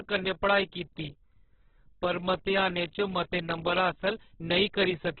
कन्नै पढ़ाई कीती पर मतेहानें च मते नंबर हासल नेईं करी